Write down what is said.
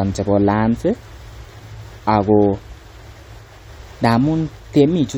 chebo lands ago ndamun temik